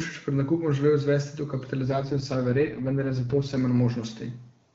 pred nakupom želel izvesti dokapitalizacijo Save Re, vendar je za to vse manj možnosti.